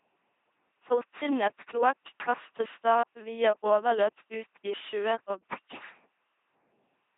Fortynnet kloakk kastes da via overløp ut i sjøer og bekker.